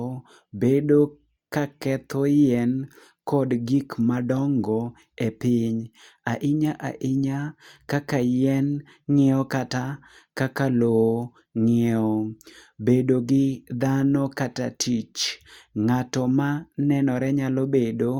bedo ka ketho yien kod gik madongo e piny. Ahinya ahinya kaka yien nyiewo kata kaka lowo nyiewo. Bedo gi dhano kata tich, ng'ato ma nenore nyalo bedo